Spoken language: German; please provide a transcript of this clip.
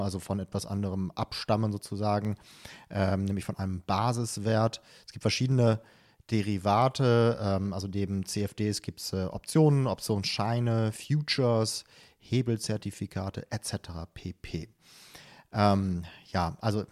also von etwas anderem abstammen sozusagen, ähm, nämlich von einem Basiswert. Es gibt verschiedene äh, Derivate, ähm, also neben CFDs gibt es äh, Optionen, Optionsscheine, Futures, Hebelzertifikate etc. pp. Ähm, ja, also